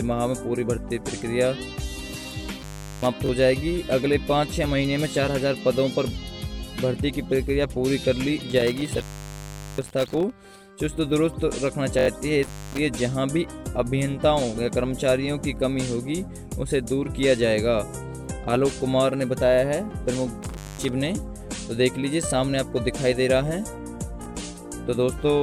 माह में पूरी भर्ती प्रक्रिया समाप्त हो जाएगी अगले पाँच छः महीने में चार हज़ार पदों पर भर्ती की प्रक्रिया पूरी कर ली चुस्त दुरुस्त रखना चाहती है लिए जहां भी अभियंताओं या कर्मचारियों की कमी होगी उसे दूर किया जाएगा आलोक कुमार ने बताया है प्रमुख ने तो देख लीजिए सामने आपको दिखाई दे रहा है तो दोस्तों